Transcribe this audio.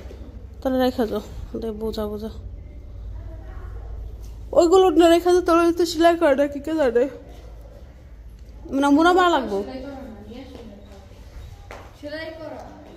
তাহলে রেখা যাও দেখ বোঝা বোঝা ওইগুলো না রেখা যাও তাহলে তো সেলাই করে না কি কে জানে মানে মোনা মারা লাগবো